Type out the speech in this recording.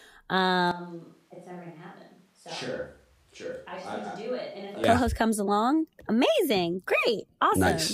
um, it's never going to happen. So Sure. Sure. I just I, need to I, do it. And if a yeah. co host comes along, amazing. Great. Awesome. Nice.